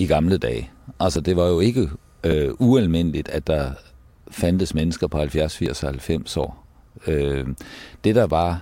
i gamle dage. Altså, det var jo ikke øh, ualmindeligt, at der fandtes mennesker på 70, 80 og 90 år. Øh, det, der var,